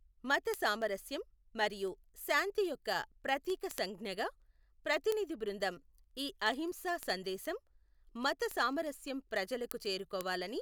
మత సామరస్యం మరియు శాంతి యొక్క ప్రతీక సంజ్ఞగా, ప్రతినిధి బృందం ఈ అహింసా సందేశం, మత సామరస్యం ప్రజలకు చేరుకోవాలని